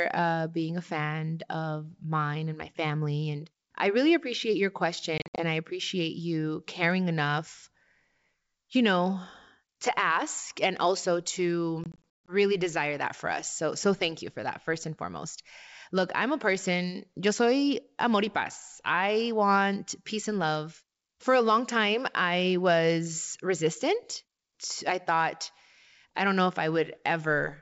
uh, being a fan of mine and my family. And I really appreciate your question and I appreciate you caring enough, you know, to ask and also to really desire that for us. So so thank you for that first and foremost. Look, I'm a person, yo soy amor y paz. I want peace and love. For a long time, I was resistant t- I thought, I don't know if I would ever